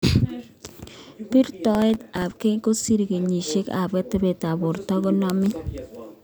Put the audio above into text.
Birtoet ab key kosir kenyisiek ak atebetab borto ko nami